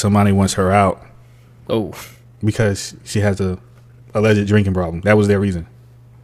somebody wants her out. Oh. Because she has a alleged drinking problem. That was their reason.